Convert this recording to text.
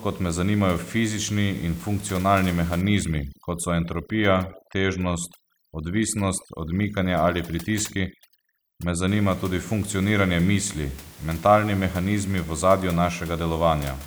kot me zanimajo fizični in funkcionalni mehanizmi, kot so entropija, težnost, odvisnost, odmikanje ali pritiski, me zanima tudi funkcioniranje misli, mentalni mehanizmi v ozadju našega delovanja.